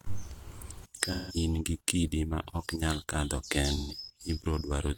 Ka in gi kidi ma ok nyal kadho kende, ibrodwaro